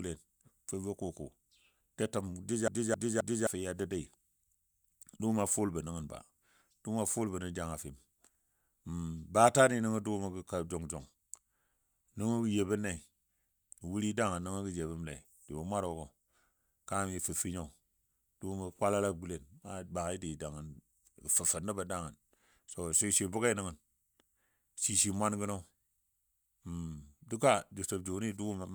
gulen, fubə kʊkʊ jənjalən fɨɨ a dou doui dʊʊmo a fʊlbɔ nəngən ba dʊʊmɔ a fʊlbɔ nən jangafɨɨm batani nəngɔ dʊʊmɔ gə jʊng nəngɔ gə yɔ bənle a wuri dagən nəngo gə yobənle jəbɔ morogɔ kami fəfə nyo, dʊʊmɔ kwalala gulen na maai dɨ dagən gɔ fəfə nəbɔ dagən so swɨ swɨ bʊg nəngən shi shi mwan gəno duka disɔ jʊni dʊʊmɔ a